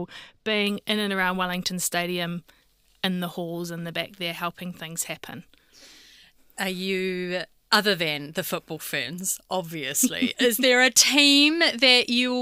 being in and around Wellington Stadium in the halls in the back there, helping things happen. Are you other than the football fans, obviously. is there a team that you